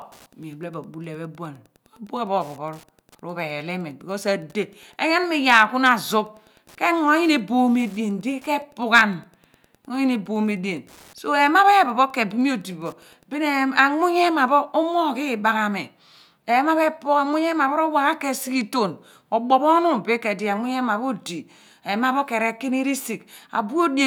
ku mi abile pho abula ephen buan ka anuan pho phon pho ru phet imi b/cos ade enyenum iyar ku na azuph ke engo yina eboom edien di ku epughan ke yina eboom edien so emi pho ephen pho khen bia mi odi pho bin anmunny ana pho u/mogh iibaghami ema pho epo anmuuny ema pho rowa khen sigheton obophonu biu ku edi anmuuny ema pho odi ema khen re kini risigh abue pho